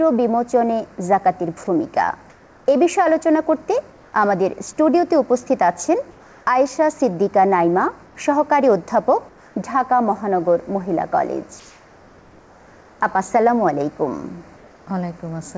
বিমোচনে জাকাতের ভূমিকা এ বিষয়ে আলোচনা করতে আমাদের স্টুডিওতে উপস্থিত আছেন আয়েশা সিদ্দিকা নাইমা সহকারী অধ্যাপক ঢাকা মহানগর মহিলা কলেজ আপা আসসালামু আলাইকুম ওয়ালাইকুম